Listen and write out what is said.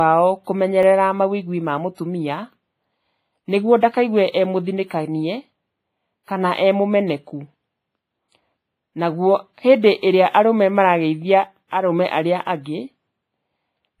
wao kũmenyerera mawĩigwi ma mũtumia, nĩguo ndakaigue e mũthinĩkanie kana e mũmeneku. Naguo hĩndĩ ĩrĩa arũme marageithia arũme arĩa angĩ,